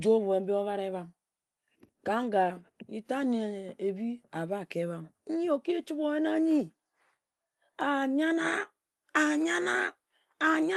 ojuo-o-bue mbi obara ebam, ka nga nyi-tat yi ehbi a ba ka ebam nyi, oki ehibe oyen-na nyi ah yana ah yana ah